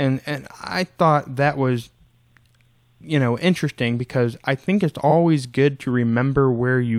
And, and I thought that was you know interesting because I think it's always good to remember where you